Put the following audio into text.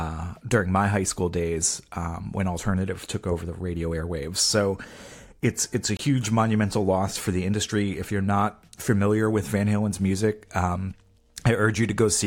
uh, during my high school days um, when alternative took over the radio airwaves so it's it's a huge monumental loss for the industry. If you're not familiar with Van Halen's music, um, I urge you to go seek